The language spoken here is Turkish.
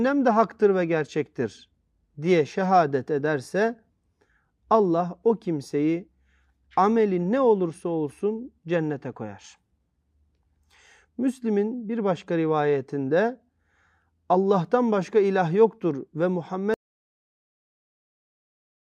de haktır ve gerçektir diye şehadet ederse Allah o kimseyi ameli ne olursa olsun cennete koyar. Müslim'in bir başka rivayetinde Allah'tan başka ilah yoktur ve Muhammed